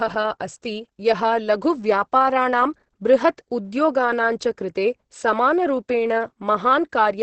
अस्ति यः लघुव्यापाराणां बृहत् उद्योगानाञ्च कृते समानरूपेण महान् कार्यं